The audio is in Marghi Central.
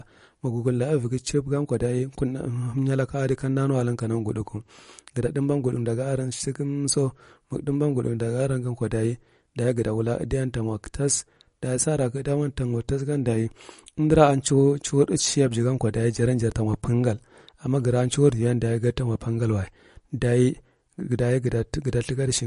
magu gugulda ivi chib gau ko daye kudth himya laka adikaanu dan kana guthāku, ga ta thūgthba gumia ku ga aram digumso magu thūth ba guthaku daga aron ko daye gata wula idiye ta mo thas daye sara ka idiye tami thās gan daye umdura chuhu chuhur siyabji gan ko taye dawan jar ta wo pangal, amma gura chuhu iviyan daye gadi to mo pangalna, daye ga ta thugthkadi